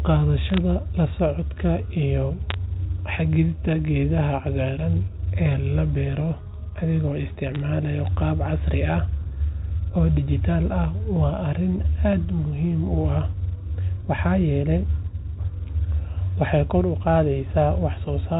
la socodka iyo hagidda geedaha cagaaran ee la beero adigoo isticmaalaya hab casri ah oo digital ah waa arrin aad muhiim u ah maxaa yeelay waxay kor u qaadaysaa wax soo